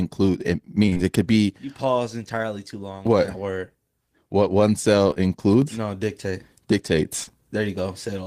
include it means. It could be you pause entirely too long. What word? What one sale includes? No, dictate dictates. There you go. Say it